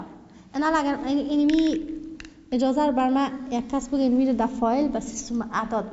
اگر اینمی اجازه رو بر من یک کس بود اینمی رو در فایل به سیستم اعداد